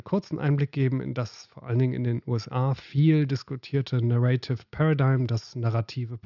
kurzen Einblick geben in das vor allen Dingen in den USA viel diskutierte Narrative Paradigm, das narrative